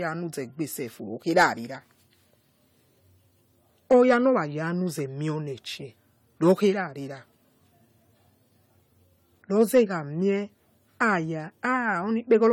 oyanorakuwyanuzegbera rokherarera oyanor ayanu zemi eonecher rokhera rera rozheikhamie khaya oyor enikp